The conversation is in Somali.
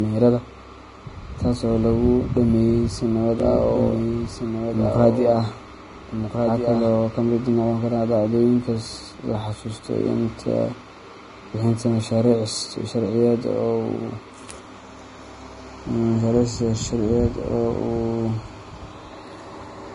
dhalinyarada, taas oo lagu dhammeeyay si nabad ah oo dimuqraadi ah. Waxa kale oo ka mid noqon kara dhacdooyinka la xasuusto ansixinta mashaariic sharciyeed oo